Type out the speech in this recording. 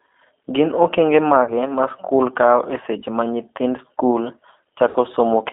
Gin okenge mage ma skul kawo e seche ma nyithind sikul chako somo